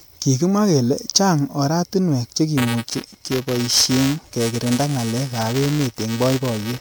Kikimwa kele chang oratunwek chekimuchi keboishenkekirinda ngalek ab emet eng boiboyet.